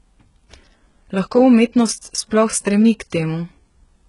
Lahko umetnost sploh stremi k temu?